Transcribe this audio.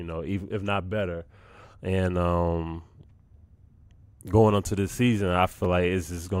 know, even if not better. And um, going into this season, I feel like it's just going